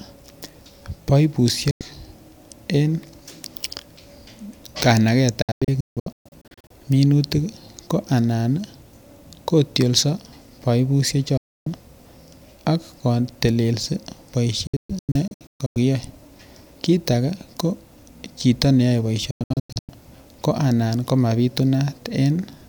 baibusiek en kanagetab beek nebo minutik ko anan kotiolso baibusiechoton ak kotelelsi boisiet ne kakiyoe. Kit age ko chito neyoe boisionoto ko anan ko mabitunat en